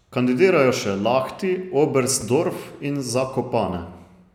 Kandidirajo še Lahti, Oberstdorf in Zakopane.